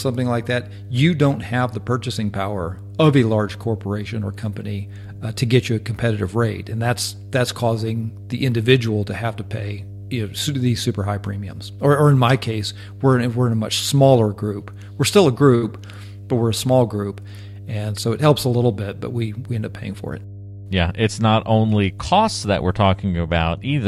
something like that, you don't have the purchasing power of a large corporation or company uh, to get you a competitive rate, and that's that's causing the individual to have to pay you know, these super high premiums. Or, or in my case, we're in, we're in a much smaller group. We're still a group, but we're a small group. And so it helps a little bit, but we, we end up paying for it. Yeah, it's not only costs that we're talking about either